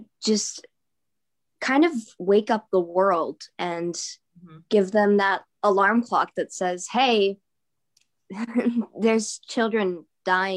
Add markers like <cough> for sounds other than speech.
just kind of wake up the world and mm-hmm. give them that alarm clock that says, hey, <laughs> there's children dying